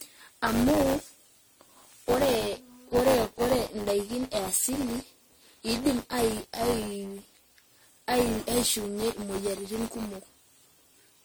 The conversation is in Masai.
Amu ore indaikin e asili iidim aishiunyie imoyiaritin kumok,